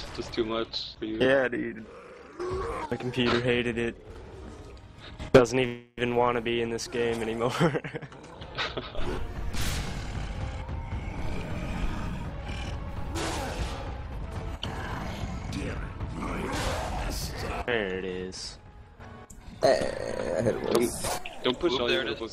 just too much for you. Yeah, dude. My computer hated it. Doesn't even want to be in this game anymore. There it is. Hey, eh, I Don't, don't push Oop, all your nipples